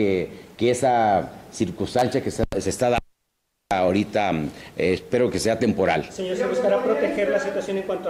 que, esa circunstancia que se está dando Ahorita mm, eh, espero que sea temporal. Señor, ¿se buscará proteger la situación en cuanto